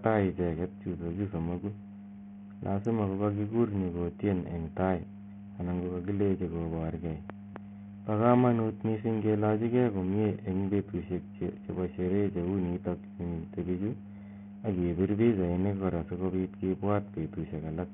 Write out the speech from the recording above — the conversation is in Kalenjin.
tai icheket chutochu somoku, l azima ko kakikur nyo kotien eng tai anan ko kakilechi koborkei, bo kamanut mising kilochikei komie eng betusiek chebo sherehe cheu nitok mitei pichu, ak kebir pichainik kora si kobit kibwat betusiek alak